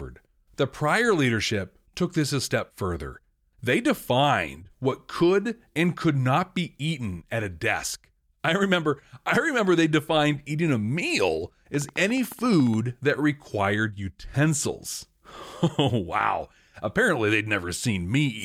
offered. The prior leadership took this a step further. They defined what could and could not be eaten at a desk. I remember I remember they defined eating a meal as any food that required utensils. Oh wow. Apparently, they'd never seen me